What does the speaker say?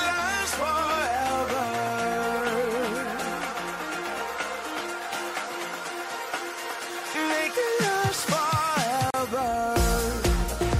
forever. Make it last forever.